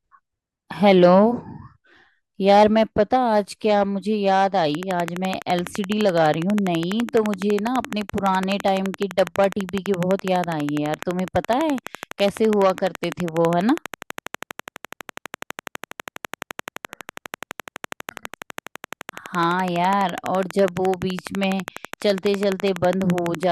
hello यार मैं पता आज क्या मुझे याद आई आज मैं एलसीडी लगा रही हूँ नई तो मुझे ना अपने पुराने टाइम की डब्बा टीवी की बहुत याद आई है यार तुम्हें पता है कैसे हुआ करते थे वो है ना हाँ यार और जब वो बीच में चलते चलते बंद हो